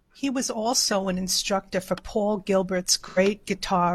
He was also an instructor for Paul Gilbert's Great Guitar